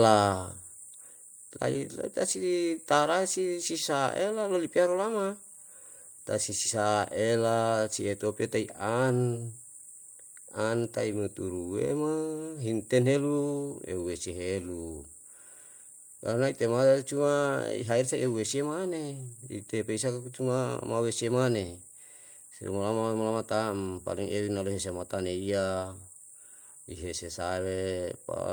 ela, ahie ne si tarae si si sa'a ela lo ripia lolama, tae si sa'a ela, si etope tai an, an tai ne turuwema, himten helu euwesehelu. Karna itemata icuma hairse eu wehese mae itepeisa ka ku cuma mawese mane, simolamamo olama tam paleng eli nahesa mata neiya, ihese sae le'e pa'a